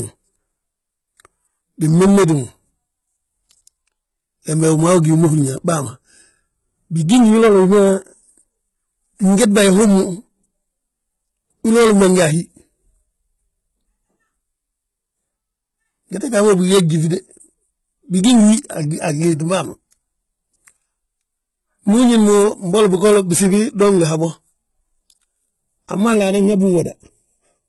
binmemeti ma, hembe wi ma gí wi ma húrin yaa bàa ma. Bigi ngi wiloolo wi ma ngéd bà, hommu, wiloolu mange a hí, ngette gaafo bigi ge gyíŧi de. Bigi ngi wi a gliitim bàa ma, ndu uñín mo mbolo bigolo bisibi dooŋli habo. Amahla anan habu uwoda,